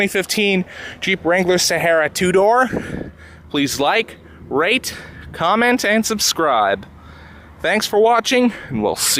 2015 Jeep Wrangler Sahara 2-door. Please like, rate, comment, and subscribe. Thanks for watching, and we'll see